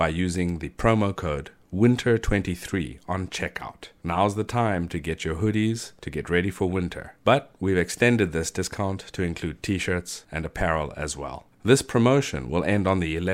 by using the promo code Winter 23 on checkout. Now's the time to get your hoodies to get ready for winter. But we've extended this discount to include t shirts and apparel as well. This promotion will end on the